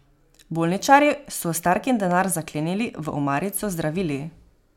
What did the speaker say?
Bolničarji so starkin denar zaklenili v omarico z zdravili.